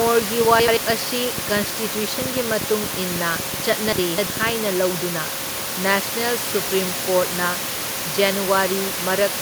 ꯃꯣꯔꯒꯤ ꯋꯥꯔꯦꯞ ꯑꯁꯤ ꯀꯟꯁꯇꯤꯇ꯭ꯌꯨꯁꯟꯒꯤ ꯃꯇꯨꯡ ꯏꯟꯅ ꯆꯠꯅꯗꯦ ꯍꯥꯢꯅ ꯂꯧꯗꯨꯅ ꯅꯦꯁꯅꯦꯜ ꯁꯨꯞꯄ꯭ꯔꯤꯝ ꯀꯣꯔꯠꯅ ꯖꯟꯋꯥꯔꯤꯗ ꯃꯔꯛ